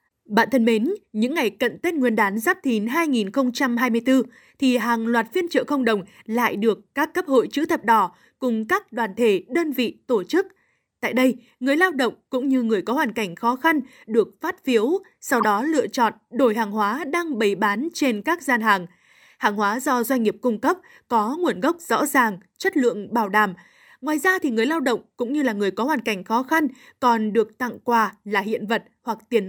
Bạn thân mến, những ngày cận Tết Nguyên đán Giáp Thìn 2024 thì hàng loạt phiên chợ không đồng lại được các cấp hội chữ thập đỏ cùng các đoàn thể, đơn vị tổ chức. Tại đây, người lao động cũng như người có hoàn cảnh khó khăn được phát phiếu, sau đó lựa chọn đổi hàng hóa đang bày bán trên các gian hàng. Hàng hóa do doanh nghiệp cung cấp có nguồn gốc rõ ràng, chất lượng bảo đảm, Ngoài ra thì người lao động cũng như là người có hoàn cảnh khó khăn còn được tặng quà là hiện vật hoặc tiền